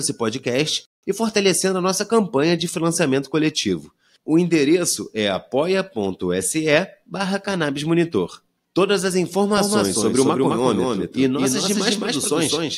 esse podcast e fortalecendo a nossa campanha de financiamento coletivo. O endereço é apoia.se barra Todas as informações sobre o Maconhômetro e nossas demais produções